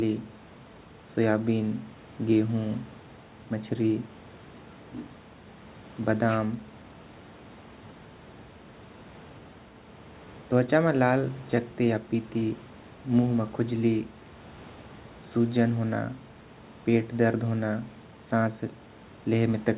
सोयाबीन गेहूं मच्छरि बादाम त्वचा म लाल चकती। य पीती मुंह म खुजली सूजन होना पेट दर्द होना सांस लेहे में